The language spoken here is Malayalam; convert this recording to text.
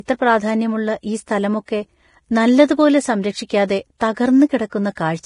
ചരിത്രപ്രാധാന്യമുള്ള ഈ സ്ഥലമൊക്കെ നല്ലതുപോലെ സംരക്ഷിക്കാതെ തകർന്ന് കിടക്കുന്ന കാഴ്ച